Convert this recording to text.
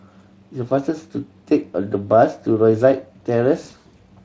it's fastest to take a the bus to Rosyth Terrace